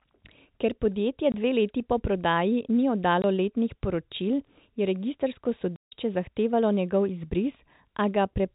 Ker podjetje dve leti po prodaji ni oddalo letnih poročil, je registrsko sodišče zahtevalo njegov izbris, a ga